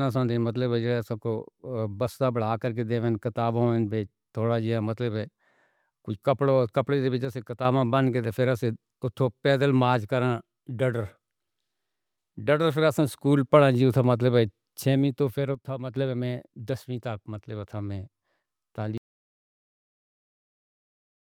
نوں سن۔ مطلب جیسا کو بس وڈا کر کے دینا کتاباں وچ۔ تھوڑا زیادہ مطلب اے کجھ کپڑے۔ کپڑے توں جیسے کٹان بن گئی تو فیر اوتھوں پیدل مارچ کرن ڈڈر ڈڈر۔ فیر سکول پڑھانا مطلب چھیویں تو فیر مطلب میں دسویں تک مطلب میں تعلیم